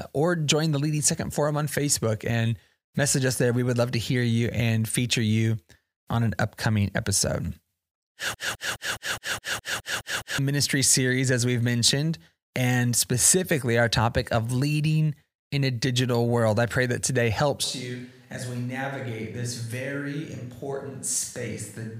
or join the Leading Second Forum on Facebook and message us there. We would love to hear you and feature you on an upcoming episode. in Ministry series, as we've mentioned and specifically our topic of leading in a digital world. I pray that today helps you as we navigate this very important space, the